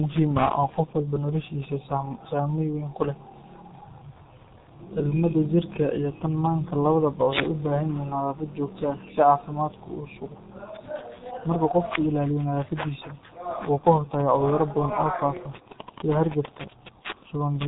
muhiim ah oo qof walba noloshiisa saameyn weyn ku leh. Ilmada jirka iyo tan maanka labadaba waxay u baahanyihiin nadaafad joogto ah si caafimaadku u sugo. Marka qofku ilaaliyo nadaafadiisa, wuu ka hortagaa cudurro badan oo faafa sida hargabka, shuban-biyoodka,